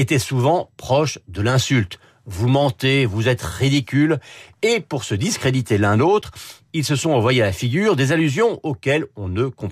était souvent proche de l'insulte vous mentez, vous êtes ridicules ». Et pour se discréditer l'un l'autre, ils se sont envoyés à la figure des allusions auxquelles on ne